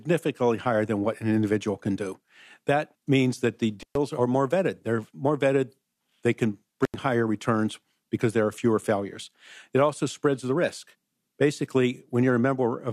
significantly higher than what an individual can do. That means that the deals are more vetted. They're more vetted, they can bring higher returns because there are fewer failures. It also spreads the risk. Basically, when you're a member of